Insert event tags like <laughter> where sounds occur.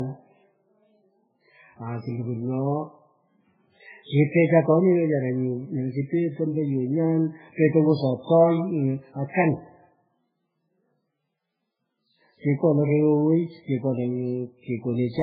okolύkωu nyo kipecha atoni wechara nyu yi. Kipetoi ombo yenyan, petei wesotoi, <hesitation> akan керкоnоi keghoghei, kepkenoi nyu kekonecha